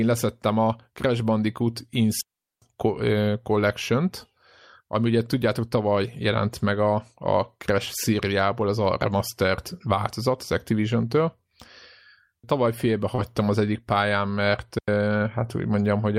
leszettem a Crash Bandicoot Insane Collection-t, ami ugye tudjátok tavaly jelent meg a, a Crash szíriából az a remastert változat az Activision-től, Tavaly félbe hagytam az egyik pályán, mert hát úgy mondjam, hogy